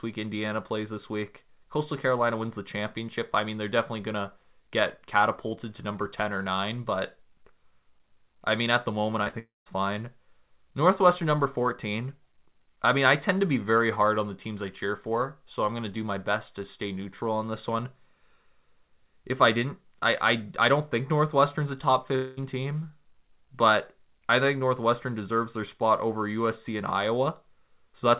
week, Indiana plays this week. Coastal Carolina wins the championship. I mean, they're definitely going to get catapulted to number 10 or 9, but I mean, at the moment, I think fine. Northwestern number 14. I mean, I tend to be very hard on the teams I cheer for, so I'm going to do my best to stay neutral on this one. If I didn't, I, I, I don't think Northwestern's a top 15 team, but I think Northwestern deserves their spot over USC and Iowa. So that's